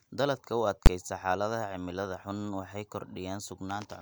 Dalagga u adkaysta xaaladaha cimilada xun waxay kordhiyaan sugnaanta